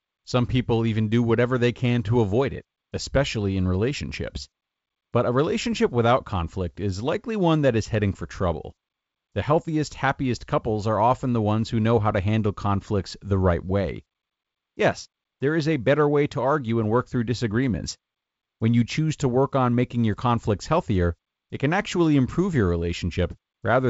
Some people even do whatever they can to avoid it especially in relationships. But a relationship without conflict is likely one that is heading for trouble. The healthiest, happiest couples are often the ones who know how to handle conflicts the right way. Yes, there is a better way to argue and work through disagreements. When you choose to work on making your conflicts healthier, it can actually improve your relationship rather